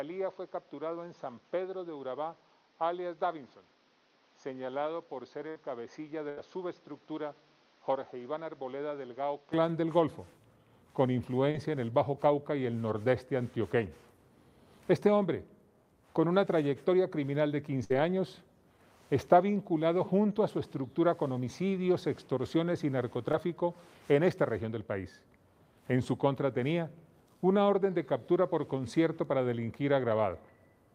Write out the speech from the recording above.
fue capturado en San Pedro de Urabá, alias Davinson, señalado por ser el cabecilla de la subestructura Jorge Iván Arboleda GAO Clan del Golfo, con influencia en el Bajo Cauca y el nordeste antioqueño. Este hombre, con una trayectoria criminal de 15 años, está vinculado junto a su estructura con homicidios, extorsiones y narcotráfico en esta región del país. En su contra tenía una orden de captura por concierto para delinquir agravado.